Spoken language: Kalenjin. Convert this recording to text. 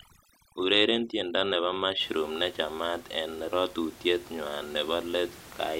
ureren tiendo nepo mushrooms nechamat en rotutiet nywan nepo leet